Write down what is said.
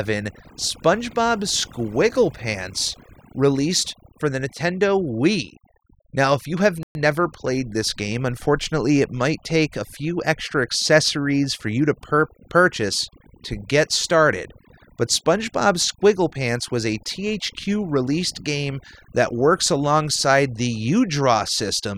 SpongeBob SquigglePants released for the Nintendo Wii. Now, if you have never played this game, unfortunately, it might take a few extra accessories for you to per- purchase to get started. But SpongeBob SquigglePants was a THQ released game that works alongside the UDraw system